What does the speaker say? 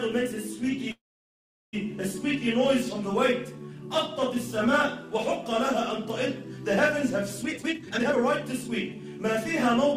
makes a squeaky, a squeaky noise from the weight. أَطَّتِ السَّمَاء وَحُقَّ لَهَا أَن طَئِتْ The heavens have squeaked, squeaked and they have a right to squeak. ما فيها موضع